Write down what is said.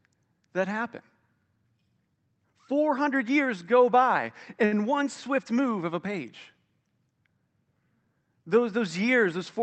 that happen. 400 years go by in one swift move of a page. Those, those years, those